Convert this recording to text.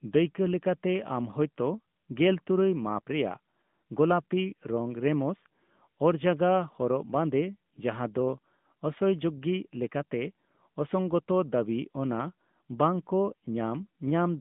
ᱫᱟᱹᱭᱠᱟᱹ ᱞᱮᱠᱟᱛᱮ, ᱟᱢ ᱦᱳᱭᱛᱚ ᱜᱮᱞ ᱛᱩᱨᱩᱭ ᱢᱟᱯ ᱨᱮᱭᱟᱜ ᱜᱳᱞᱟᱯᱤ ᱨᱚᱝ ᱨᱮᱢᱚᱥ ᱚᱨᱜᱟᱡᱟ ᱦᱚᱨᱚᱜ ᱵᱟᱫᱮ, ᱡᱟᱦᱟ ᱫᱚ ᱟᱥᱚᱭᱡᱳᱜᱚ ᱞᱮᱠᱟᱛᱮ ᱚᱥᱚᱝᱜᱚᱛᱚ ᱫᱟᱵᱤ, ᱚᱱᱟ ᱵᱟᱝ ᱠᱚ ᱧᱟᱢ ᱧᱟᱢ